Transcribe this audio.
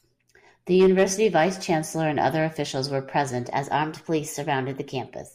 The university vice-chancellor and other officials were present as armed police surrounded the campus.